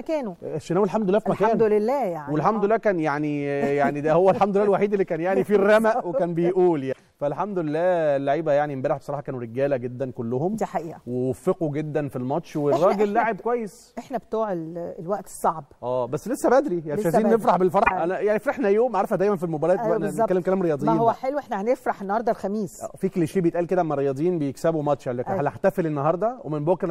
مكانه الشناوي الحمد لله في مكانه الحمد لله يعني والحمد لله كان يعني يعني ده هو الحمد لله الوحيد اللي كان يعني في الرمق وكان بيقول فالحمد لله اللعيبه يعني امبارح بصراحه كانوا رجاله جدا كلهم دي حقيقه ووفقوا جدا في الماتش والراجل لاعب كويس احنا بتوع الوقت الصعب اه بس لسه بدري يعني مش عايزين نفرح بالفرحه انا يعني فرحنا يوم عارفه دايما في المباريات أيوة نتكلم كلام رياضيين ما هو حلو احنا هنفرح النهارده الخميس آه، في كليشيه بيتقال كده اما الرياضيين بيكسبوا ماتش قال يعني لك أيوة. هنحتفل النهارده ومن بكره